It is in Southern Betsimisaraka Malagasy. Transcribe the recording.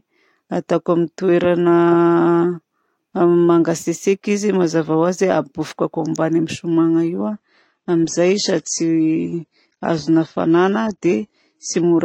ataoko amin'ny toerana mangatsiatsiaka izy mazava ho azy habofokako ambany amin'ny ciment anay io amin'izay izy tsy azon'ny hafagnana dia tsy mora